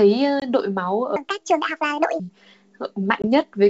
thấy ờ, đội máu ở các trường đại học là đội mạnh nhất với